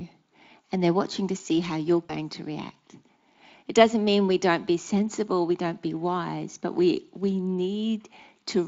and they're watching to see how you're going to react. It doesn't mean we don't be sensible, we don't be wise, but we, we need to